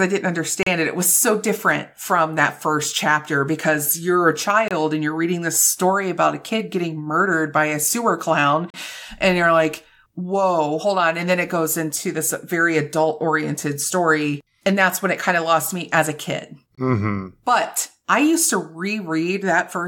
uh, I didn't understand it, it was so different from that first chapter because you're a child and you're reading this story about a kid getting murdered by a sewer clown, and you're like, whoa, hold on. And then it goes into this very adult oriented story. And that's when it kind of lost me as a kid. Mm-hmm. But I used to reread that first